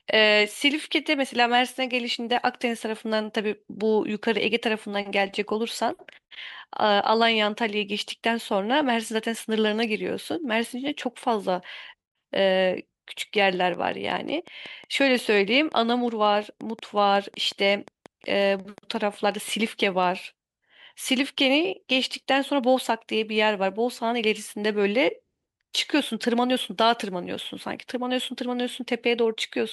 ee, Silifke'de mesela Mersin'e gelişinde Akdeniz tarafından tabii bu yukarı Ege tarafından gelecek olursan A- Alanya Antalya'ya geçtikten sonra Mersin zaten sınırlarına giriyorsun. Mersin içinde çok fazla e, küçük yerler var yani. Şöyle söyleyeyim Anamur var, Mut var işte e, bu taraflarda Silifke var. Silifke'ni geçtikten sonra Boğsak diye bir yer var. Boğsak'ın ilerisinde böyle çıkıyorsun, tırmanıyorsun, dağa tırmanıyorsun sanki. Tırmanıyorsun, tırmanıyorsun, tepeye doğru çıkıyorsun.